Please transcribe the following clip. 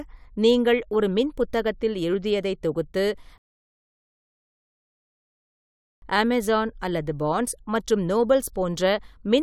நீங்கள் ஒரு மின்புத்தகத்தில் எழுதியதைத் தொகுத்து அமேசான் அல்லது பார்ன்ஸ் மற்றும் நோபல்ஸ் போன்ற